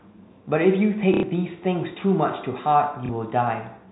but if you take these things too much to heart you will die